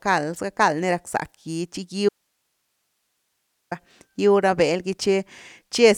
cald, za cald ni rackzack gidy, tchi gyw va, giw ra bel gy tchi tche